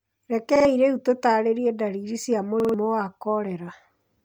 Rekei rĩu tũtaarĩrie ndariri cia mũrimũ wa korera.